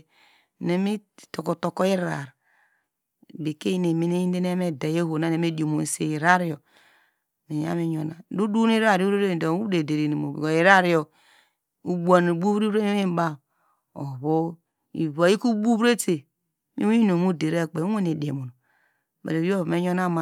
nu imo tokotoke irara, bekein nu emene imina nu midioma nu evome diomose irarayor do udaw nu irarayo ureredu udere derinu mu irarayor ubuwan ibouri uren muiwinbaw, ova, ivi ikro bovrete moiwemu muderu ke owene dimunu but ewei evo meyona